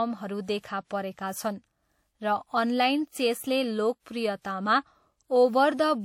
देखा परेका छन्, र अनलाइन चेसले लोकप्रियतामा ओभर द